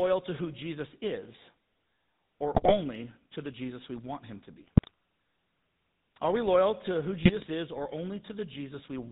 loyal to who Jesus is or only to the Jesus we want him to be? Are we loyal to who Jesus is or only to the Jesus we